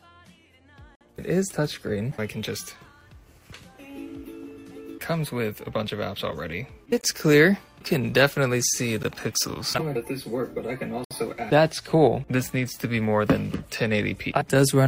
It is touchscreen. I can just... Comes with a bunch of apps already. It's clear. You can definitely see the pixels. I'm this work, but I can also add. That's cool. This needs to be more than 1080p. It does run